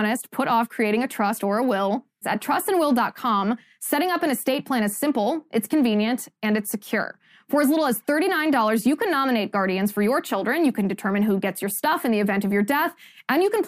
honest, put off creating a trust or a will. at trustandwill.com. Setting up an estate plan is simple, it's convenient, and it's secure. For as little as $39, you can nominate guardians for your children. You can determine who gets your stuff in the event of your death, and you can